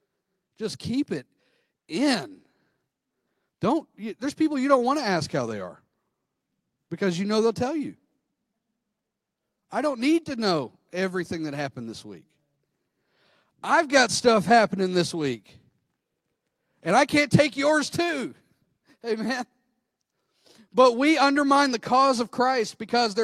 Just keep it in. Don't you, there's people you don't want to ask how they are because you know they'll tell you. I don't need to know everything that happened this week. I've got stuff happening this week. And I can't take yours too. Amen. But we undermine the cause of Christ because there